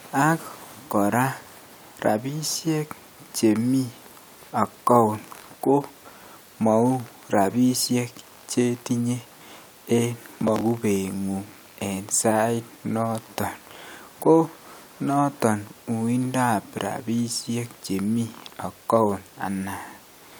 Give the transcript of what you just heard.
akkora rabishek chemii account ko mouu rabishek chetinye en mokubengung en sainoton ko noton uindab rabishek chemii account anan